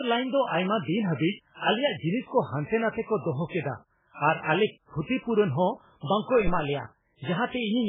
ᱞᱟᱹᱭᱤᱱ ᱫᱚ ᱟᱭᱢᱟ ᱫᱤᱱ ᱦᱟᱹᱵᱤᱡᱽ ᱟᱞᱮᱭᱟᱜ ᱡᱤᱱᱤᱥ ᱠᱚ ᱦᱟᱱᱛᱮ ᱱᱟᱛᱮ ᱠᱚ ᱫᱚᱦᱚ ᱠᱮᱫᱟ ᱟᱨ ᱟᱞᱮ ᱠᱷᱩᱛᱤᱯᱩᱨᱩᱱ ᱦᱚᱸ ᱵᱟᱠᱚ ᱮᱢᱟᱜ ᱞᱮᱭᱟ, ᱡᱟᱦᱟᱸᱛᱮ ᱤᱧᱤᱧ